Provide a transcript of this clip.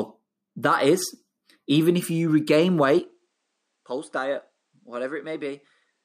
that is, even if you regain weight post diet, whatever it may be,